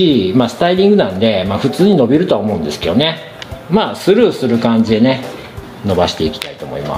し、まあ、スタイリングなんで、まあ、普通に伸びるとは思うんですけどねまあスルーする感じでね伸ばしていきたいと思い